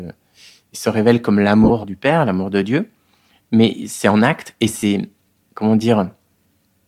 se révèle comme l'amour du Père, l'amour de Dieu, mais c'est en acte, et c'est, comment dire,